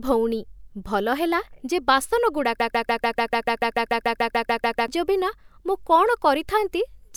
ଭଉଣୀ, ଭଲ ହେଲା ଯେ ବାସନଗୁଡ଼ାକ ସାହାଯ୍ୟ ବିନା ମୁଁ କ'ଣ କରିଥା'ନ୍ତି